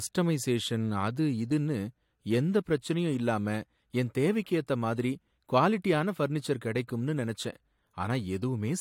Customisation அது இதுனு எந்த பிரச்சனையும் இல்லாம என் தேவைக்கு ஏத்த மாதிரி குவாலிடியான ஃபர்னீச்சர் கிடைக்கும்னு நனைச்சேன். ஆனா எதுவுமே